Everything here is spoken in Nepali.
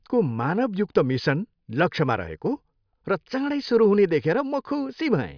मानवयुक्त मिसन लक्ष्यमा रहेको र चाँडै सुरु हुने देखेर म खुसी भएँ।